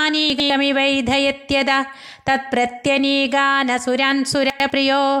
സുരാനീകമിവൈധയത്യത തത്പ്രത്യനീകാനസുരാൻ സുരപ്രിയോ